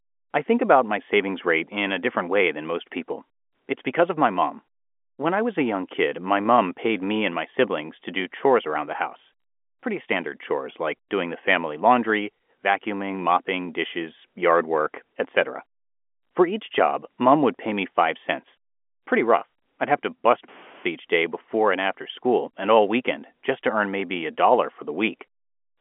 I think about my savings rate in a different way than most people. It's because of my mom. When I was a young kid, my mom paid me and my siblings to do chores around the house. Pretty standard chores like doing the family laundry, vacuuming, mopping, dishes, yard work, etc. For each job, mom would pay me 5 cents. Pretty rough. I'd have to bust each day before and after school and all weekend just to earn maybe a dollar for the week.